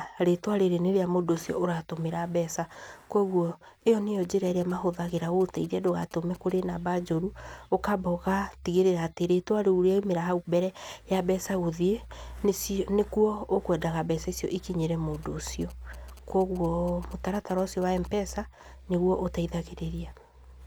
rĩtwa rĩrĩ nĩ rĩa mũndũ ũcio ũratũmĩra mbeca, kwoguo ĩyo nĩyo njĩra ĩrĩa mahũthagĩra gũgũteithia ndũgatũme kũrĩ namba njũru, ũkamba ũgatigĩrĩra atĩ rĩtwa rĩu rĩamĩra haũ mbere ya mbeca gũthiĩ, nĩ cio nĩ kuo ũkwenda mbeca icio ikinyĩre mũndũ ũcio, kwoguo mũtaratara ũcio wa M-pesa, nĩguo ũteithagĩrĩria.